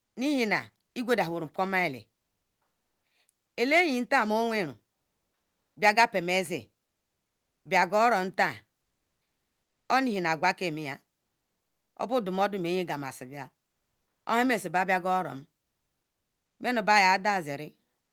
nu ihinal igudan wari ehin eli biagal pal me si biaga oro tan obo iyeren akwokamiyan zii ebodomodo mayin ga ahim ohamerum babia ga orom maruba ya dazi ri